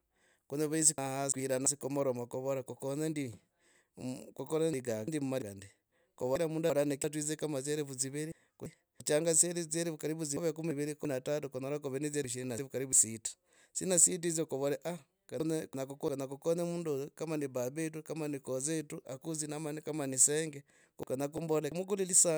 kunyi vesi kuirana hagi kumoroma kuvora kukonye ndi? Kukore ndi mu mumariga haga ndi. Kuvara ne kira mundu aturidze kama dzielfu dziviri, kuchanga dzisendi dzielfu karibu dziviri ne kuve kumi na tatu kunyora kuve ne dzielfu karibu ishirini na sita. Ishirini na sita hiza kuvole aah kwenya kukonye mundu oyu kama baba etc. Kama ni kodza etu akudzi kama ni senge kumbola kwenye kumkule lisanduku